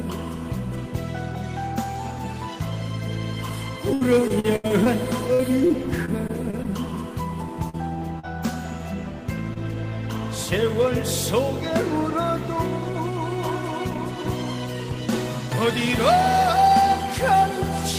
울어야 할어리가 세월 속에 울어도 어디로 가는지